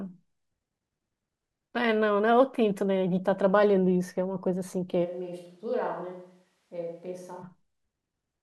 é, não, não é o tinto, né? A gente tá trabalhando isso, que é uma coisa assim que é meio estrutural, né? É pensar,